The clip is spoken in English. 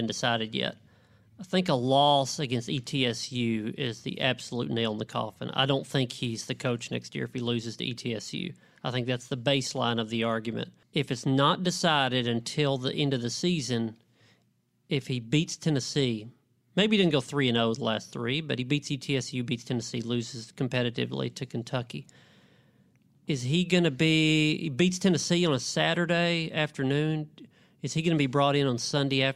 decided yet. I think a loss against ETSU is the absolute nail in the coffin. I don't think he's the coach next year if he loses to ETSU. I think that's the baseline of the argument. If it's not decided until the end of the season, if he beats Tennessee, maybe he didn't go 3 and 0 the last 3, but he beats ETSU, beats Tennessee, loses competitively to Kentucky. Is he going to be he beats Tennessee on a Saturday afternoon? Is he going to be brought in on Sunday